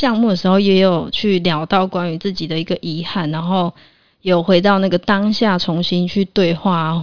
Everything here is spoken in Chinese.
项目的时候，也有去聊到关于自己的一个遗憾，然后有回到那个当下重新去对话，